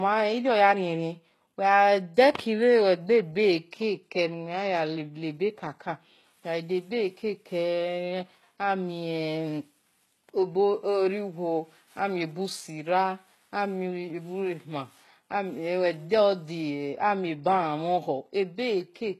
irio oya rien-rien ogha-de-ki-re ude-ebe keke nuwe khian ya lebekaka amien ebe-oriwo, ebe usira, ebe-alamhon-khon ebe-eke-kel